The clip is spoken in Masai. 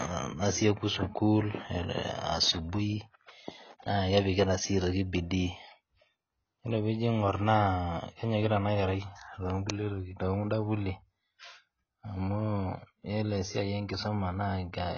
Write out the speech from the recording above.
nasieku sukuul asubui naa kepikita sii aitoki bidii yiolo piijo aing'or naa kenyokita ena kerai to nkulie tokit, to kunda kulie, amuu yiolo esiai enkisuma naa